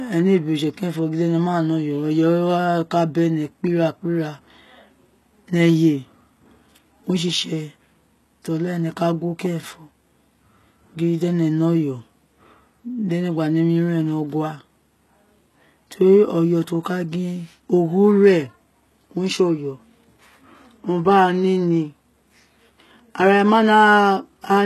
Ene ee bi oritse kerenfo di ene dna ne oyo to rri oyo owa ka bi ene kpi ira kpi ira ni eye owun re tsi itse ti ola ene ka kuwo kerenfo gin di ene ni oyo di ene nem ren ni ogua tori oyo tro wo ka gin we ogho ren owun re tsi oyo owun bi ara niniarare ma ni are